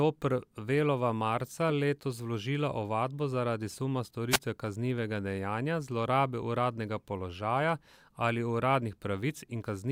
zoper Velova marca letos vložila ovadbo zaradi suma storitve kaznivega dejanja zlorabe uradnega položaja ali uradnih pravic in